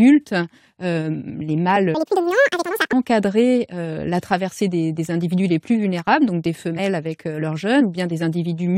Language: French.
adultes, euh, les mâles les plus dominants avaient tendance à encadrer euh, la traversée des, individus les plus vulnérables, donc des femelles avec euh, leurs jeunes ou bien des individus